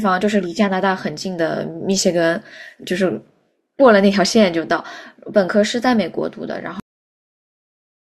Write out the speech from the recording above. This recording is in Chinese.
方就是离加拿大很近的密歇根，就是过了那条线就到。本科是在美国读的，然后